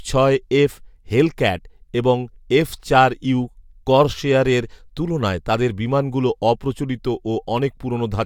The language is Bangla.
ছয় এফ হেলক্যাট" এবং "এফ চার ইউ করসেয়ারের" তুলনায় তাদের বিমানগুলো অপ্রচলিত ও অনেক পুরনো